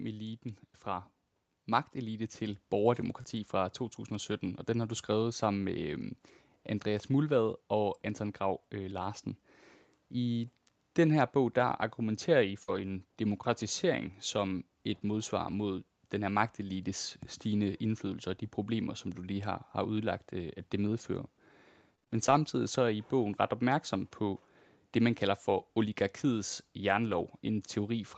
eliten fra Magtelite til Borgerdemokrati fra 2017, og den har du skrevet sammen med øhm, Andreas Mulvad og Anton Grav øh, Larsen. I den her bog, der argumenterer I for en demokratisering som et modsvar mod den her magtelites stigende indflydelse og de problemer, som du lige har, har udlagt, øh, at det medfører. Men samtidig så er I bogen ret opmærksom på det, man kalder for oligarkiets jernlov, en teori fra